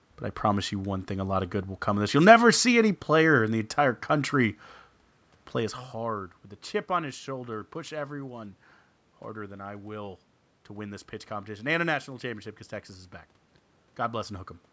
But I promise you one thing a lot of good will come of this. You'll never see any player in the entire country play as hard with a chip on his shoulder, push everyone harder than I will to win this pitch competition and a national championship because Texas is back. God bless and hook 'em.